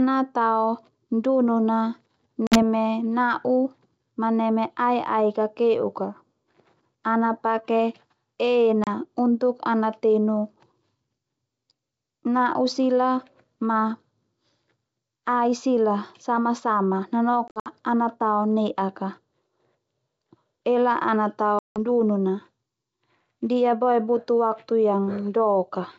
ana tao ndunun a neme na'u ma neme ai-ai kakeuk a, ana pake en a untuk ana tenu nau sila ma ai sila sama-sama nanok a ana tao ne'ak a ela ana tao ndunun a ndia boe butuh waktu yang dok a.